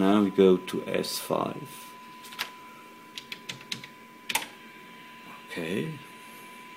now we go to S5 okay